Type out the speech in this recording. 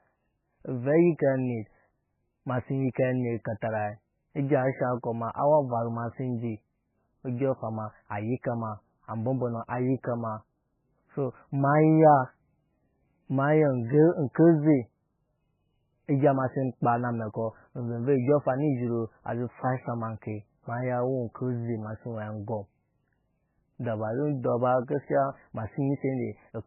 ovɛ yike anit ema si yike anit ekatarai egga shaŋ kɔ ma awa varu ema ma si enje odyuɔŋ afaŋ ma a yike a ma ambɔ mbɔnɔ a yike ma so ema ya oŋke oze egya ema si kpaa ema amɛkɔ ameve vei odyɔŋ ema ya owe ŋke oze ema si aŋgom da ba don edɔɔ ba gaskiya ema si nyise ende